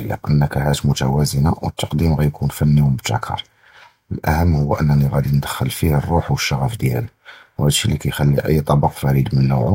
אִל-נַּקְּהַאת מֻתוַאזֵנָה וְאִל-תַּקְדִים גַאנְקוּן פְנִי וְמוּבְתַכַּר, אִל-אוּחַּם הִי אִנִּי גַאנְדְכַּל פִיהָא אִל-רוּח וְאִל-שַגַ'ף דִיַּלִי, וְהַדִּי שִי לִי קִיְחַלִּי אִי-טַבַּק פְרִיד מִן נוּעְהוּ